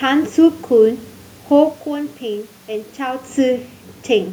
Tan Soo Khoon Ho Kwon Ping and Chao Tzee Cheng